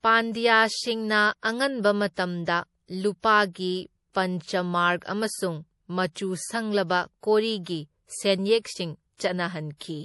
ꯄꯥꯟꯗ꯭ꯌꯥꯁꯤꯡꯅ ꯑꯉꯟꯕ ꯃꯇꯝꯗ ꯂꯨꯄꯥꯒꯤ ꯄꯟꯆ ꯃꯥꯔꯛ ꯑꯃꯁꯨꯡ ꯃꯆꯨ ꯁꯪꯂꯕ ꯀꯣꯔꯤꯒꯤ ꯁꯦꯟꯌꯦꯛꯁꯤꯡ ꯆꯠꯅꯍꯟꯈꯤ꯫